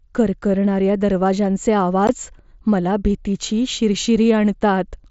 करकरणाऱ्या दरवाजांचे आवाज मला भीतीची शिरशिरी आणतात.